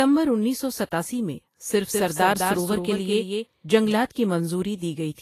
ستمبر انیس سو ستاسی میں صرف سردار سروور کے لیے جنگلات کی منظوری دی گئی